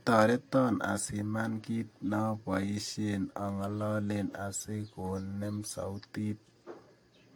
Toreton asiman kiit naboishen angololen asigonem sautit